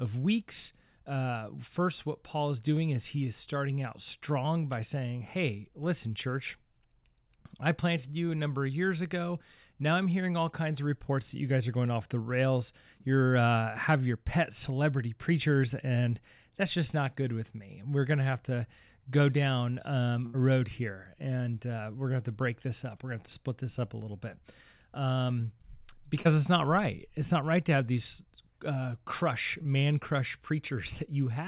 of weeks, uh, first, what Paul is doing is he is starting out strong by saying, Hey, listen, church, I planted you a number of years ago. Now I'm hearing all kinds of reports that you guys are going off the rails. You're uh, have your pet celebrity preachers, and that's just not good with me. We're going to have to go down um, a road here, and uh, we're going to have to break this up. We're going to have to split this up a little bit um, because it's not right. It's not right to have these uh, crush, man crush preachers that you